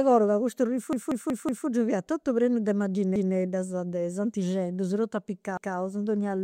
ca custu rifugiu fiat totu prenu de magineddas de santixeddus, totu apicaus in donnia